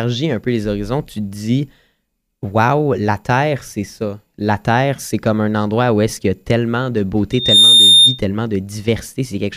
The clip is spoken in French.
t'élargit un peu les horizons. Tu te dis, waouh, la Terre, c'est ça. La Terre, c'est comme un endroit où est-ce qu'il y a tellement de beauté, tellement de vie, tellement de diversité. C'est quelque